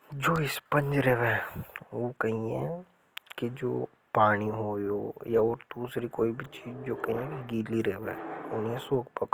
जो इसपंज रेवेे वह कहीं है कि जो पानी हो या और तूसरी कोई भी चीज जो कहीं गीली रहे हैं वह उन्हें सोक